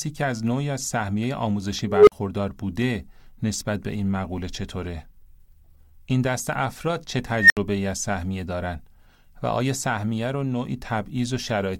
که از نوعی از سهمیه آموزشی برخوردار بوده نسبت به این مقوله چطوره؟ این دست افراد چه تجربه ای از سهمیه دارن و آیا سهمیه رو نوعی تبعیض و شرایط